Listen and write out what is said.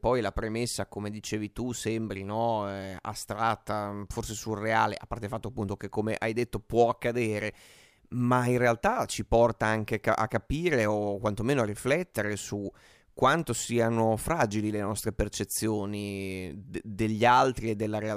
poi la premessa, come dicevi tu, sembri no, eh, astratta, forse surreale, a parte il fatto appunto che come hai detto può accadere, ma in realtà ci porta anche ca- a capire o quantomeno a riflettere su quanto siano fragili le nostre percezioni de- degli altri e della